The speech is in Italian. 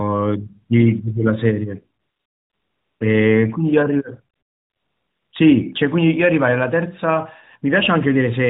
di, di quella serie. E quindi arrivi. Sì, cioè quindi io arrivai alla terza, mi piace anche vedere serie